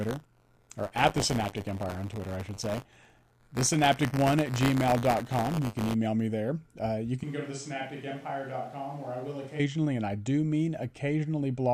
Twitter, or at The Synaptic Empire on Twitter, I should say thesynaptic1 at gmail.com. You can email me there. Uh, you can go to thesynapticempire.com where I will occasionally, and I do mean occasionally,